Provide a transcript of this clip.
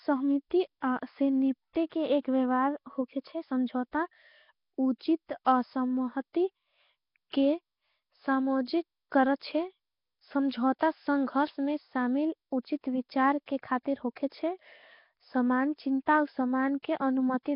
असहमिति से निप्ते के एक विवार होके छे। सम्झोता उचित असमोहति के सामोजिक करच छे। सम्झोता संघर्स में सामेल उचित विचार के खातिर होके। छे समान चिंताओं समान के अनुमति